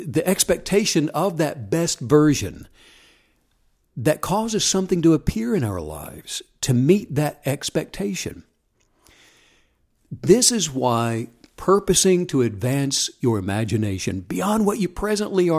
expectation of that best version that causes something to appear in our lives to meet that expectation. This is why purposing to advance your imagination beyond what you presently are